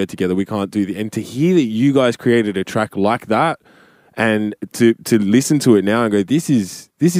together. We can't do the and to hear that you guys created a track like that and to to listen to it now and go, this is this